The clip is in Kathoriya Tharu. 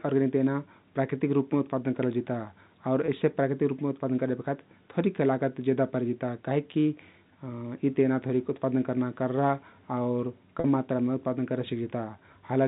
ओर्ग्यानिक तेना प्रकृतिक रुपमे उत्पादन करलजिता आउर अइसे प्राकृतिकमे उत्पादन करेबखत थोरिक लागत जेदा परेजिता काहिकी यी तेना थोरिक उत्पादन कर्ना कर्रा आउ कम मात्रामे उत्पादन करे सिक्जिता । हालाकी